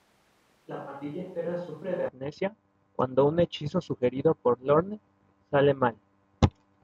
La pandilla entera sufre de amnesia cuando un hechizo sugerido por Lorne sale mal.